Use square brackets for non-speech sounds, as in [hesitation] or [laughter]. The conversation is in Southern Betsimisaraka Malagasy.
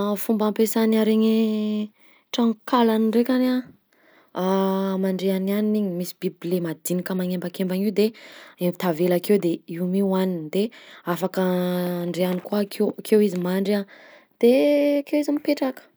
Fomba ampiasan'ny araignée tranon-kalany ndraikany a, [hesitation] amandrihany hanina igny, misy biby le madinika le magnembakembagna io de e- tavela akeo de io mi hohaniny, de afaka andriàny koa akeo, akeo izy mandry a de akeo izy mipetraka.